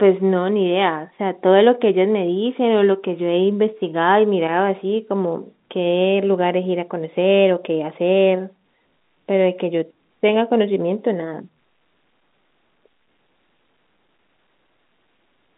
pues no, ni idea. O sea, todo lo que ellas me dicen o lo que yo he investigado y mirado así, como qué lugares ir a conocer o qué hacer, pero de que yo tenga conocimiento, nada.